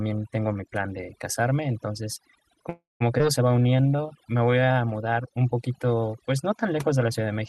también tengo mi plan de casarme. Entonces como que todo se va uniendo. Me voy a mudar un poquito, pues no tan lejos de la Ciudad de